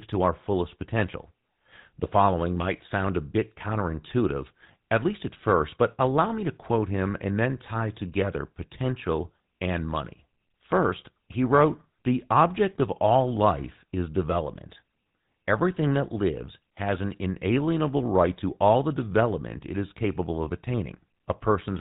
to our fullest potential. The following might sound a bit counterintuitive, at least at first, but allow me to quote him and then tie together potential and money. First, he wrote The object of all life is development. Everything that lives has an inalienable right to all the development it is capable of attaining. A person's